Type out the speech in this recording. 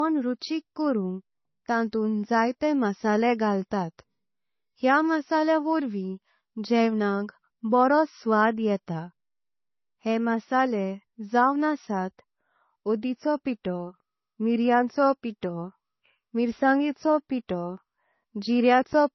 रुचिक करुंक तांतूं जायते मसाले घालतात। हेया मसाल्या वरवीं जेवणाक बरो स्वाद येता हे। मसाले जाऊन असत ओदिचों पित्तों मिरीयांचों पित्तों। मिर्शांचेचों पित्तों, जीरेंचों